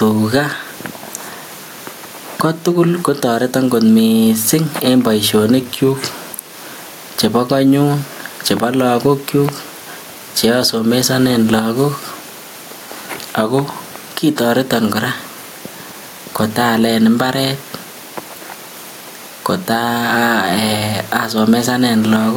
tuga. Ko tugul ko toreton kot missing en boisionik chebo konyun chebo logokyuk che asomesonen lagok ako kitoreton koraa kotaalen mbaret eee kotan somesanen lagok